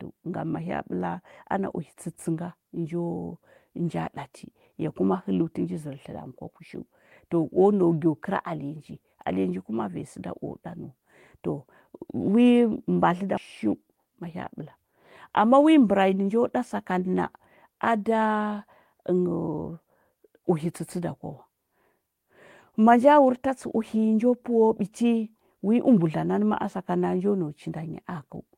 nɗəu ngam mahya bəla ana uhi tsətsə nga njo nja dati, ya kima heləu tənji zər tləlam kwa kushe to o nau gyo kəra ali nji ali nji kima vanyi səda o ɗa nəwa to wi mbadlə da kushu ma bya ɓəla ama wi mbərai nə njo da sakanə na ada njo uhi tsətsə da kw awa manja wur tatsə uhi njo pəu biti i umbudla nanə maa sakana njo hau chindanyi aakəu